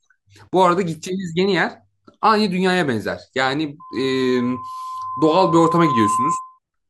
Bu arada gideceğiniz yeni yer aynı dünyaya benzer. Yani e, doğal bir ortama gidiyorsunuz.